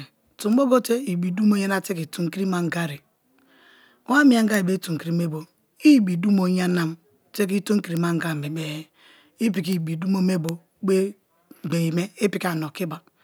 tombo go te ibuduno yarate ke tomikiri ma anga ne wa mie anga tomikiri me be i ibi dumo yanam te ke i tomikiri angam bebre i piki dumo me bo gbeye me i piki ani okiba,